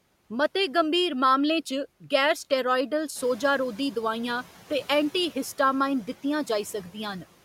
मते गंभीर मामलें च गैर स्टेरायडल सोजा रोधी दोआइयां ते एंटीहिस्टामाइन दित्तियां जाई सकदियां न।